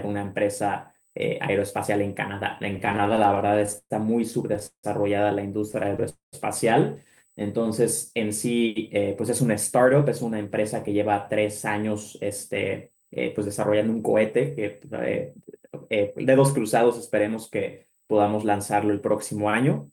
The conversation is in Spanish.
una empresa eh, aeroespacial en Canadá. En Canadá, la verdad, está muy subdesarrollada la industria aeroespacial. Entonces, en sí, eh, pues es una startup, es una empresa que lleva tres años, este, eh, pues desarrollando un cohete que eh, eh, dedos cruzados, esperemos que podamos lanzarlo el próximo año,